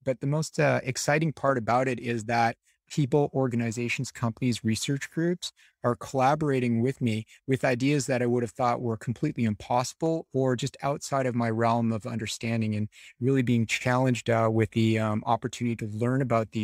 but the most exciting part about it is that people, organizations, companies, research groups are collaborating with me with ideas that I would have thought were completely impossible or just outside of my realm of understanding and really being challenged uh, with the um, opportunity to learn about